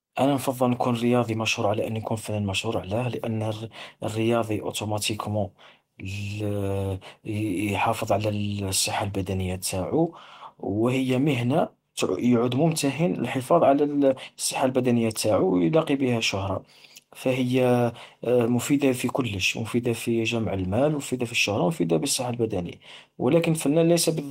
أنا نفضل نكون رياضي مشهور على أني نكون فنان مشهور. علاه؟ لأن الر-الرياضي اوتوماتيكمون يحافظ على الصحة البدنية تاعو، وهي مهنة ت-يعود ممتهن الحفاظ على الصحة البدنية تاعو ويلاقي بها شهرة. فهي مفيدة في كلش، مفيدة في جمع المال، مفيدة في الشهرة مفيدة في الصحة البدنية. ولكن الفنان ليس